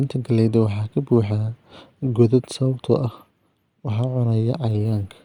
galleyda waxaa ka buuxa godad sababtoo ah waxaa cunaya cayayaanka.